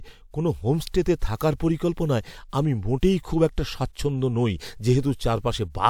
কোনো হোমস্টেতে থাকার পরিকল্পনায় আমি মোটেই খুব একটা স্বাচ্ছন্দ্য নই যেহেতু চারপাশে বাঘ